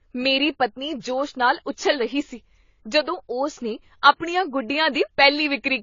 ਮੇਰੀ ਪਤਨੀ ਜੋਸ਼ ਨਾਲ ਉਛਲ ਰਹੀ ਸੀ ਜਦੋਂ ਉਸ ਨੇ ਆਪਣੀਆਂ ਗੁੱਡੀਆਂ ਦੀ ਪਹਿਲੀ ਵਿਕਰੀ